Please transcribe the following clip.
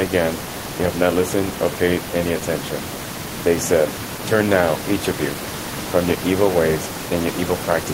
again, you have not listened or paid any attention. They said, Turn now, each of you, from your evil ways and your evil practices,